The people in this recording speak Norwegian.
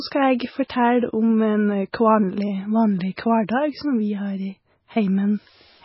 skal jeg fortelle om en kvanli vanlig hverdag som vi har i heimen